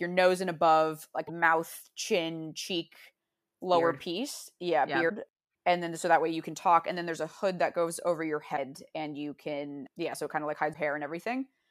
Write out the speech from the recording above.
your nose and above, like mouth, chin, cheek, lower beard. piece. Yeah, yeah, beard. And then so that way you can talk. And then there's a hood that goes over your head and you can, yeah, so it kind of like hides hair and everything.